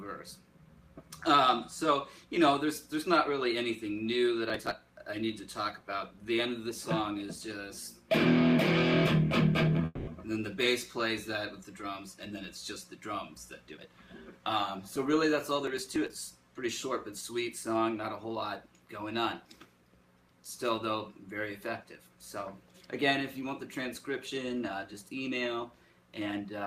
verse. Um, so you know, there's there's not really anything new that I ta- I need to talk about. The end of the song is just then the bass plays that with the drums, and then it's just the drums that do it. Um, so really, that's all there is to it. It's pretty short but sweet song, not a whole lot going on. Still, though, very effective. So again, if you want the transcription, uh, just email, and uh,